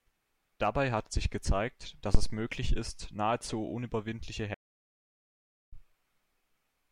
Dabei hat sich gezeigt, dass es möglich ist, nahezu unüberwindliche